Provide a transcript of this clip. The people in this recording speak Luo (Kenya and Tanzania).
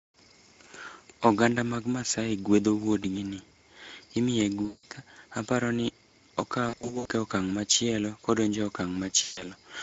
Oganda mag Maasai gwedho wuodgi ni, imiye gweth, aparo ni owuok e okang' machielo kodonje okang' machielo.